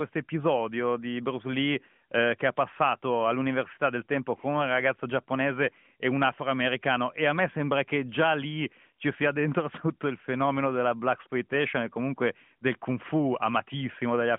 questo episodio di Bruce Lee eh, che ha passato all'università del tempo con un ragazzo giapponese e un afroamericano e a me sembra che già lì ci sia dentro tutto il fenomeno della black exploitation e comunque del kung fu amatissimo dagli